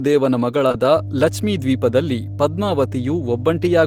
ಮಗಳಾದ ಲಚ್ಮಿ ದ್ವೀಪದಲ್ಲಿ ಪದ್ಮಾವತಿಯು ಒಬ್ಬಂಟಿಯಾಗುಳಿದಳು.